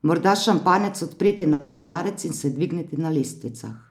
Morda šampanjec odpreti na kozarec in se dvigniti na lestvicah.